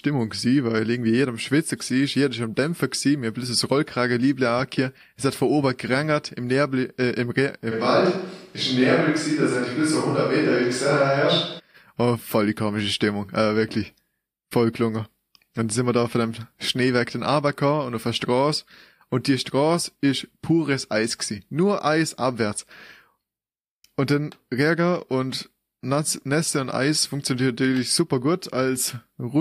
Stimmung gewesen, weil irgendwie jeder am Schwitzen war, jeder ist am Dämpfer gewesen. Wir haben dieses Rollkrage Liebling hier. Es hat vor Ober gerangert im Nebel, äh, im, Re im Wald. Ist ein Nebel gewesen, das eigentlich bloß so 100 Meter wird gesehen, herrscht. Oh, voll die komische Stimmung, äh, wirklich. Voll gelungen. Dann sind wir da von dem Schneewerk den Abaker und auf der Straße. Und die Straße ist pures Eis gewesen. Nur Eis abwärts. Und dann Rega und Nässe und Eis funktioniert natürlich super gut als